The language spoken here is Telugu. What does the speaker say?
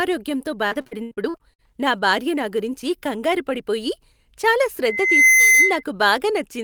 అనారోగ్యంతో బాధపడిప్పుడు నా భార్య నాగురించి కంగారూపడిపోయి, చాలా శ్రద్ధ తీసుకోవడం నాకు బాగా నచ్చింది.